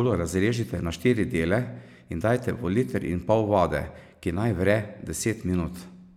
razrežite na štiri dele in dajte v liter in pol vode, ki naj vre deset minut.